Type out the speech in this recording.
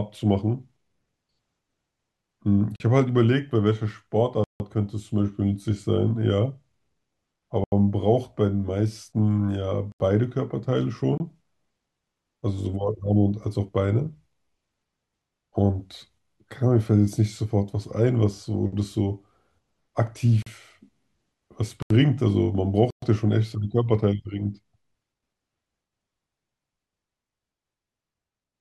abzumachen. Hm. Ich habe halt überlegt, bei welcher Sportart könnte es zum Beispiel nützlich sein, ja. Aber man braucht bei den meisten ja beide Körperteile schon. Also sowohl Arme und als auch Beine. Und kann mir fällt jetzt nicht sofort was ein, was so, das so aktiv was bringt. Also man braucht ja schon echt seine Körperteile bringt.